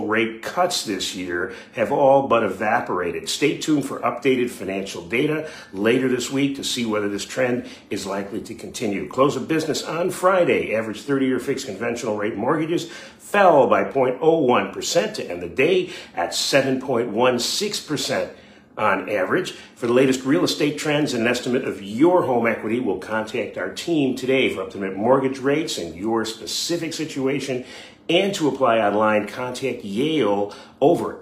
rate cuts this year have all but evaporated. Stay tuned for updated financial data later this week to see whether this trend is likely to continue. Close of business on Friday, average 30-year fixed conventional rate mortgages fell by 0.01% to end the day at 7.16% on average. For the latest real estate trends and an estimate of your home equity, we'll contact our team today for up to mortgage rates and your specific situation. And to apply online, contact Yale over